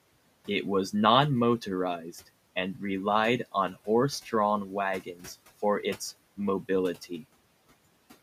It was non-motorised and relied on horse-drawn wagons for its mobility.